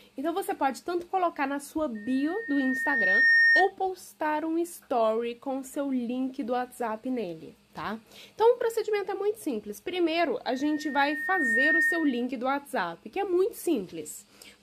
Então você pode tanto colocar na sua bio do Instagram ou postar um story com o seu link do WhatsApp nele, tá? Então o procedimento é muito simples. Primeiro, a gente vai fazer o seu link do WhatsApp, que é muito simples.